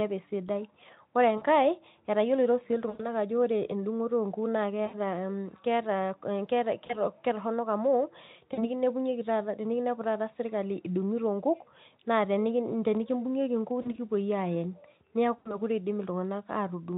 sidai. Ore engae etayioloito sii iltunganak aajo ore endungoto oonkuk naa ketoronok amu tenikinepu taata sirkali idungito inguk naa tenikibungieku inguk nikipoi aayen. Neeku meekure iidim iltunganak atudung